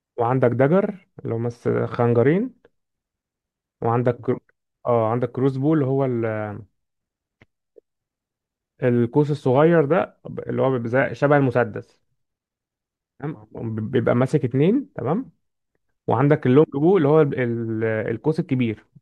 وعندك دجر اللي هم الس- خنجرين وعندك كرو- اه عندك كروس بو اللي هو ال- القوس الصغير ده اللي هو بيبقى زي- شبه المسدس تمام وب- بيبقى ماسك اتنين تمام وعندك اللونج بو اللي هو ال- ال- القوس الكبير